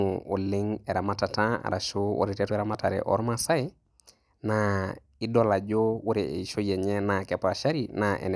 oleng' eramatata arashu ore tiatua eramatare oo maasai naa idol ajo ore eishoi enye naa kepaashari naa